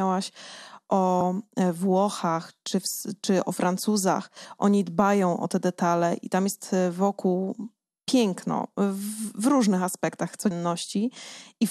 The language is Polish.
o e, Włochach czy, w, czy o Francuzach, oni dbają o te detale i tam jest e, wokół piękno w, w, różnych aspektach codzienności i